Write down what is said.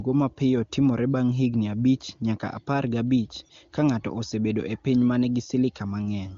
mapiyo timore bang� higni abich nyaka apar gi abich ka ng�ato osebedo e piny ma nigi silica mang�eny.